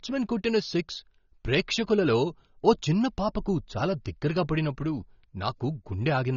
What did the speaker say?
batsman కొట్టిన six ప్రేక్షకులలో ఓ చిన్న పాపకు చాలా దగ్గరగా పడినప్పుడు నాకు గుండె ఆగినంత